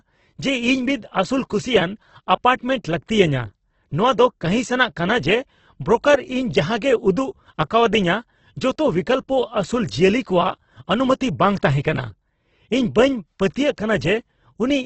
ᱡᱮ ᱤᱧ ᱢᱤᱫ ᱟᱹᱥᱩᱞᱼᱠᱩᱥᱤᱭᱟᱱ ᱟᱯᱟᱨᱴᱢᱮᱱᱴ ᱞᱟᱹᱠᱛᱤ ᱟᱹᱧᱟᱹ ᱾ ᱱᱚᱶᱟ ᱫᱚ ᱠᱟᱺᱦᱤᱥᱼᱟᱱᱟᱜ ᱠᱟᱱᱟ ᱡᱮ ᱵᱨᱳᱠᱟᱨ ᱤᱧ ᱡᱟᱦᱟᱸᱜᱮᱭ ᱩᱫᱩᱜ ᱟᱠᱟᱣᱫᱤᱧᱟᱹ ᱡᱚᱛᱚ ᱵᱤᱠᱚᱞᱯᱚ ᱟᱹᱥᱩᱞ ᱡᱤᱭᱟᱹᱞᱤ ᱠᱚᱣᱟᱜ ᱚᱱᱩᱢᱚᱛᱤ ᱵᱟᱝ ᱛᱟᱦᱮᱸᱠᱟᱱᱟ ᱾ ᱤᱧ ᱵᱟᱹᱧ ᱯᱟᱹᱛᱭᱟᱹᱜ ᱠᱟᱱᱟ ᱡᱮ ᱩᱱᱤ